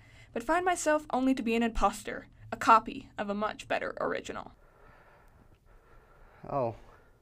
but find myself only to be an impostor, a copy of a much better original. Oh,